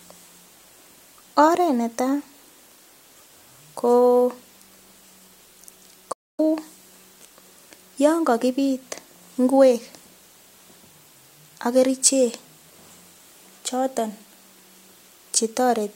oret neta koo yonkokibit ngwek ak kerichek chotok chetoreti